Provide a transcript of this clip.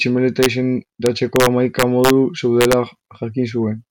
tximeleta izendatzeko hamaika modu zeudela jakin zuen.